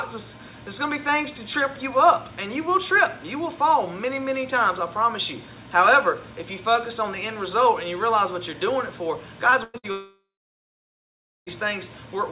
rocks, there's gonna be things to trip you up, and you will trip. You will fall many, many times, I promise you. However, if you focus on the end result and you realize what you're doing it for, God's with you These things,